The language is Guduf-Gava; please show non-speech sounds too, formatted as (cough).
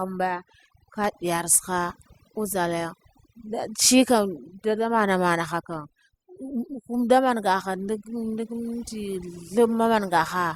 hande ka diyar tsaha uzale nda chekam nda damona manahakum (hesitation) nda mangaha ndig ndig minci thabbama mangaha